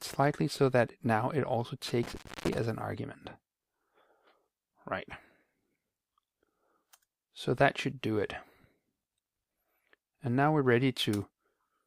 slightly so that now it also takes as an argument. Right. So that should do it. And now we're ready to